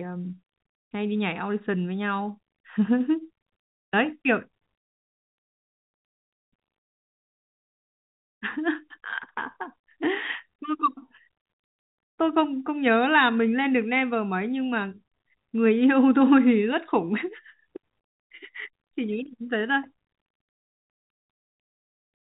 um, hay đi nhảy audition với nhau đấy kiểu à, tôi không, tôi không không nhớ là mình lên được level mấy nhưng mà người yêu tôi thì rất khủng chỉ nhớ đến thế thôi